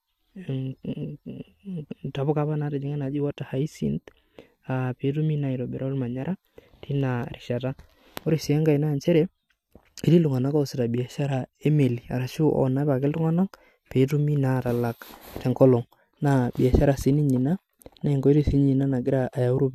ntapuka apa naaji water hisense pee etumi naa aitobiraki ormanyera Tina rishata .Ore sii enkae naa nchere ,etii iltunganak oosita biashara emeli ashu loonap ake iltunganakpee eyumi naa atalak tenkolong naa biashara siininnye ina ,naa nekoitoi siininye ina nagira ayau